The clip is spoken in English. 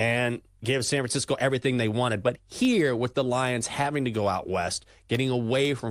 and give San Francisco everything they wanted. But here, with the Lions having to go out west, getting away from